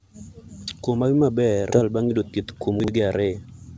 Kuom hawi maberi, osiptal bang' yudo thieth kuom wige ariyo.